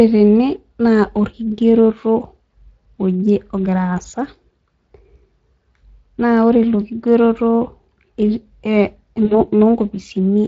tene naa orkigerito oje ogira aasa naa ore Ilo kigeroto naa iloo nkofisini